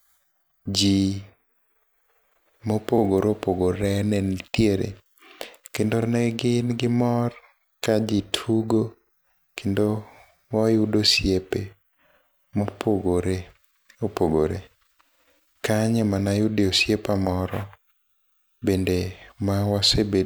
Jii mopogore opogore ne nitiere kendo ne gin gi mor ka jii tugo kendo wayudo osiepe mopogore opogore, kanyo ema ne ayude osiepa moro bende ma wasebedo